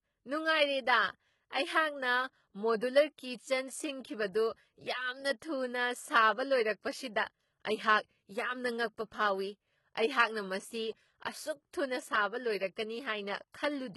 ꯅꯨꯡꯉꯥꯏꯔꯦꯗꯥ! ꯑꯩꯍꯥꯛꯅ modular kitchen ꯁꯤꯡꯈꯤꯕꯗꯨ ꯌꯥꯝꯅ ꯊꯨꯅ ꯁꯥꯕ ꯂꯣꯏꯔꯛꯀꯄꯁꯤꯗ ꯑꯩꯍꯥꯛ ꯌꯥꯝꯅ ꯉꯛꯄ ꯐꯥꯎꯢ꯫ ꯑꯩꯍꯥꯛꯅ ꯃꯁꯤ ꯑꯁꯨꯛ ꯊꯨꯅ ꯁꯥꯕ ꯂꯣꯏꯔꯛꯀꯅꯤ ꯍꯥꯏꯅ ꯈꯜꯂꯨꯗꯦ